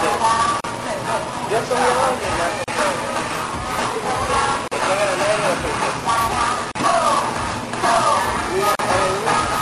¿Ya?